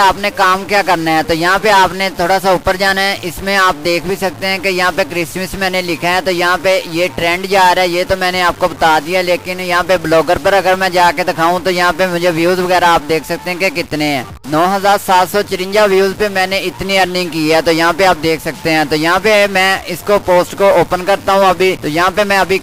आपने काम क्या करना है तो यहाँ पे आपने थोड़ा सा ऊपर जाना है इसमें आप देख भी सकते हैं कि यहाँ पे क्रिसमस मैंने लिखा है तो यहाँ पे ये ट्रेंड जा रहा है ये तो मैंने आपको बता दिया लेकिन यहाँ पे ब्लॉगर पर अगर मैं जाके दिखाऊँ तो यहाँ पे मुझे व्यूज वगैरह आप देख सकते हैं कि कितने हैं नौ व्यूज पे मैंने इतनी अर्निंग की है तो यहाँ पे आप देख सकते हैं तो यहाँ यहाँ पे मैं इसको पोस्ट को ओपन करता हूँ अभी तो यहाँ पे मैं अभी